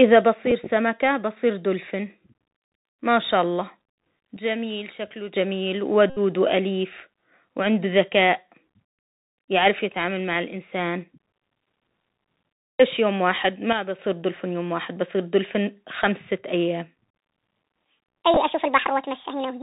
إذا بصير سمكة بصيردولفين ما شا الله، جميل شكله جميل ودود وأليف، وعنده ذكاء، يعرف يتعامل مع الإنسان، بس يوم واحد ما بصير دولفين يوم واحد بصير دولفين خمس ست أيام، إي أشوف البحر وأتمشى هنا وهنا.